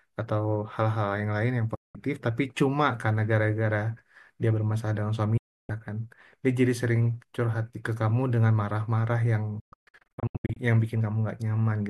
atau hal-hal yang lain yang positif tapi cuma karena gara-gara dia bermasalah dengan suaminya misalkan dia jadi sering curhat ke kamu dengan marah-marah yang kamu bi- yang bikin kamu nggak nyaman